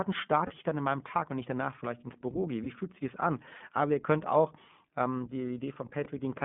starte ich dann in meinem Tag, wenn ich danach vielleicht ins Büro gehe? Wie fühlt sich es an? Aber ihr könnt auch ähm, die Idee von Patrick den